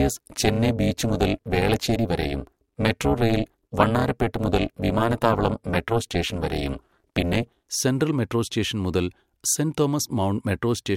Chennai beach മുതൽ വേളച്ചേരി വരെയും metro rail Vannarapet മുതൽ വിമാനത്താവളം മെട്രോ സ്റ്റേഷൻവരെയും, പിന്നെ സെൻട്രൽ മെട്രോ സ്റ്റേഷൻ മുതൽ Saint Thomas Mount metro station